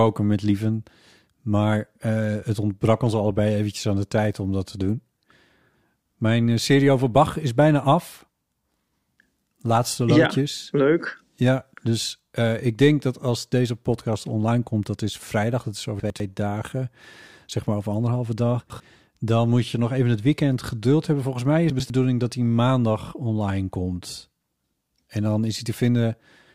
koken met lieven. Maar eh, het ontbrak ons allebei eventjes aan de tijd om dat te doen. Mijn eh, serie over Bach is bijna af. Laatste loodjes. Ja, leuk. Ja, dus eh, ik denk dat als deze podcast online komt, dat is vrijdag, dat is over twee dagen, zeg maar over anderhalve dag. Dan moet je nog even het weekend geduld hebben. Volgens mij is de bedoeling dat die maandag online komt. En dan is hij te vinden,